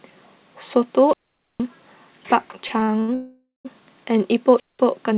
Soto Bak Chang and Epok Epok